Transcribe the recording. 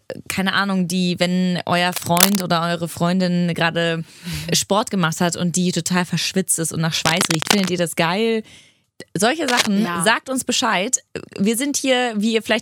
keine Ahnung, die, wenn euer Freund oder eure Freundin gerade Sport gemacht hat und die total verschwitzt ist und nach Schweiß riecht, findet ihr das geil? solche Sachen, ja. sagt uns Bescheid. Wir sind hier, wie ihr vielleicht